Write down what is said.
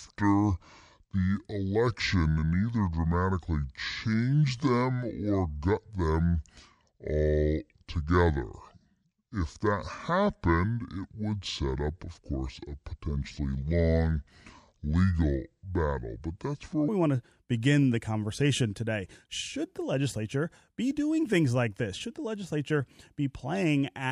after the election and either dramatically change them or gut them altogether if that happened, it would set up, of course, a potentially long legal battle. But that's where we want to begin the conversation today. Should the legislature be doing things like this? Should the legislature be playing at